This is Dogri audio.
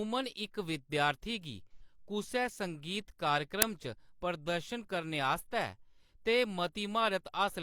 अमूमन इक विद्यार्थी गी कुसै संगीत कार्यक्रम च प्रदर्शन करने आस्तै ते मती म्हारत हासल